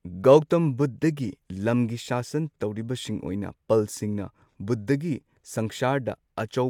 ꯒꯧꯇꯝ ꯕꯨꯙꯒꯤ ꯂꯝꯒꯤ ꯁꯥꯁꯟ ꯇꯧꯔꯤꯕꯁꯤꯡ ꯑꯣꯏꯅ ꯄꯜꯁꯤꯡꯅ ꯕꯨꯙꯒꯤ ꯁꯪꯁꯥꯔꯗ ꯑꯆꯧꯕ